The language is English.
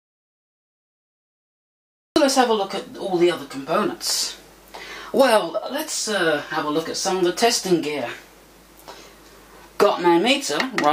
let's have a look at all the other components. Well, let's uh, have a look at some of the testing gear. Got my meter